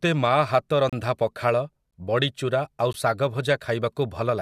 ମା' ହାତ ରନ୍ଧା ପଖାଳ, ବଡ଼ିଚୁରା ଆଉ ଶାଗଭଜା ଖାଇବାକୁ ଭଲଲାଗେ